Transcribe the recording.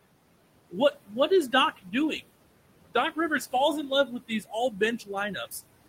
What what is Doc doing? Doc Rivers falls in love with these all bench lineups,